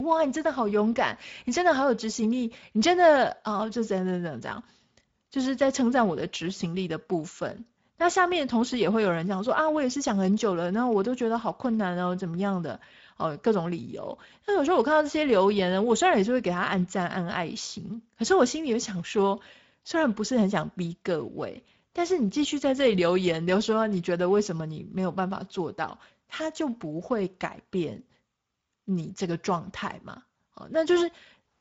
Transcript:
：“哇，你真的好勇敢，你真的好有执行力，你真的啊，就怎样怎样怎样，就是在称赞我的执行力的部分。”那下面同时也会有人讲说啊，我也是想很久了，那我都觉得好困难哦，怎么样的哦，各种理由。那有时候我看到这些留言呢，我虽然也是会给他按赞按爱心，可是我心里又想说，虽然不是很想逼各位，但是你继续在这里留言，比如说你觉得为什么你没有办法做到，他就不会改变你这个状态嘛？哦，那就是